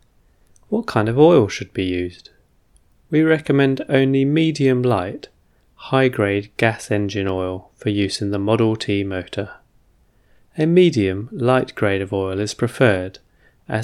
What kind of oil should be used? We recommend only medium light, high grade gas engine oil for use in the Model T motor. A medium light grade of oil is preferred as